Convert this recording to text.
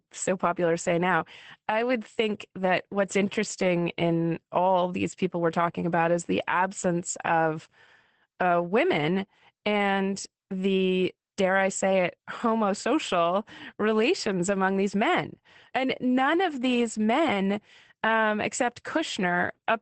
so popular to say now, I would think that what's interesting in all these people we're talking about is the absence of uh, women and the dare I say it, homosocial relations among these men. And none of these men, um, except Kushner,